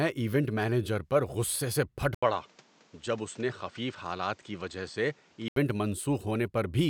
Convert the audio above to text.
event manager پر غصے سے پھٹ پڑا جب اس نے خفیف حالات کی وجہ سے ایونٹ منسوخ ہونے پر بھی